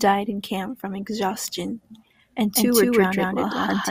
died in camp from exhaustion, and two were drowned while hunting